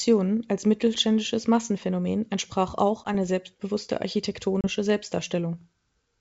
als mittelständisches Massenphänomen entsprach auch eine selbstbewusste architektonische Selbstdarstellung.